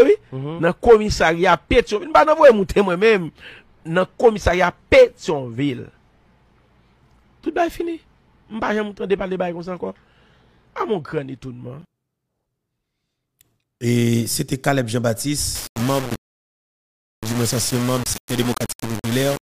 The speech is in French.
Oui? Mm-hmm. Dans -hmm. Nan komisari apet yo, mwen ba nan vwe mouten commissariat son ville. Tout pas e fini. vais pas entendre parler de ça bay konsan kwa. A tout le monde Et c'était Caleb Jean-Baptiste, membre, ou du moins ancien membre du secteur démocratique et populaire,